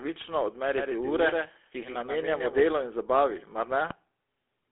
pravično odmeriti ure, ki jih namenjamo delu in zabavi, mar ne?